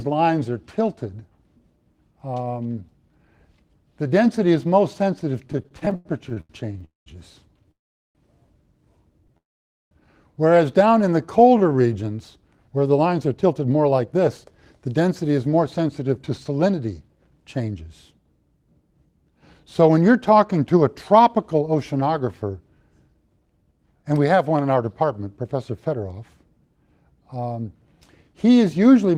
lines are tilted, um, the density is most sensitive to temperature changes. Whereas down in the colder regions, where the lines are tilted more like this, the density is more sensitive to salinity changes. So when you're talking to a tropical oceanographer, and we have one in our department, Professor Fedorov, um, he is usually